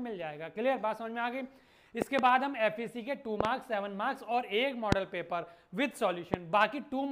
मिल जाएगा क्लियर बात समझ में आ गई इसके बाद हम एफ e के टू मार्क्स सेवन मार्क्स और एक मॉडल पेपर विद सॉल्यूशन बाकी टू